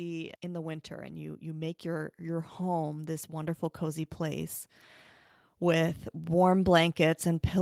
in the winter and you you make your your home this wonderful cozy place with warm blankets and pillows